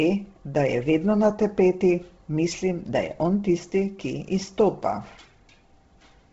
da je vedno na tapeti, mislim, da je on tisti, ki izstopa.